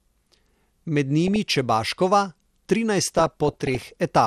Med njimi Čebaškova, trinajsta po treh